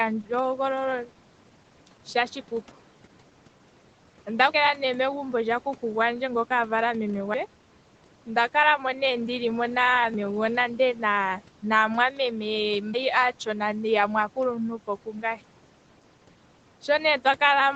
motshikandjo hogololo tshaoshikuku, onda kokela ne megumbo lyakuku gwandje ngoka avala meme gwandje nda kalamo ne ndili mo nameme gona nde naamwameme mba aatshona yo yamwe aakuluntu po kungaye, sho ne twakalamo